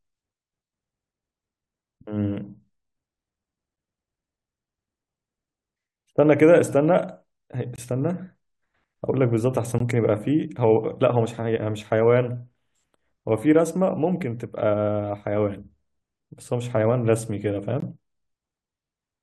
امم استنى كده استنى هي- استنى اقول لك بالظبط احسن ممكن يبقى فيه هو لا هو مش حي... مش حيوان هو في رسمة ممكن تبقى حيوان بس هو مش حيوان رسمي كده فاهم